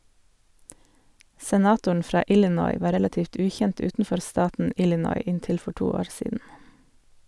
Senatoren fra Illinois var relativt ukjent utenfor staten Illinois inntil for to år siden.